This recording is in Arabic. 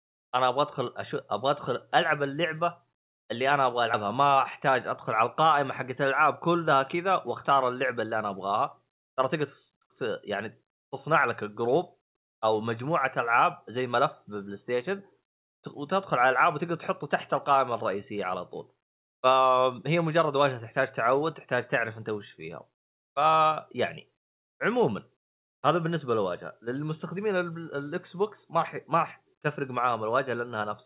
انا ابغى ادخل ابغى ادخل العب اللعبه اللي انا ابغى العبها ما احتاج ادخل على القائمه حقت الالعاب كلها كذا واختار اللعبه اللي انا ابغاها ترى تقدر يعني تصنع لك جروب او مجموعه العاب زي ملف بلاي ستيشن وتدخل على العاب وتقدر تحطه تحت القائمه الرئيسيه على طول فهي مجرد واجهه تحتاج تعود تحتاج تعرف انت وش فيها فيعني عموما هذا بالنسبه للواجهه للمستخدمين الاكس بوكس ما راح ما راح تفرق معاهم الواجهه لانها